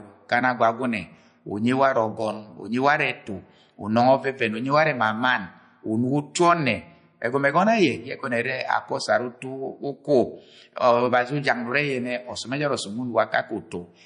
ukana Agwagune unyi ware ọgọn, unyi ware ẹtu unọng ọvẹvẹn unyi ware ma mann unugo utu ọnnẹ. Egomo ẹgọne ayek ye ẹgọno ẹrẹ ake usare utu ukwu, obazi ujak ure yẹnẹ ọsọm ẹjara ọsọm wẹ unugo akake utu,